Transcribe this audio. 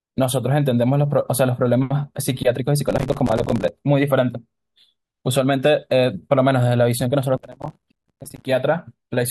Nosotros entendemos los, pro- o sea, los problemas psiquiátricos y psicológicos como algo completo, muy diferente. Usualmente, eh, por lo menos desde la visión que nosotros tenemos, el psiquiatra, la visión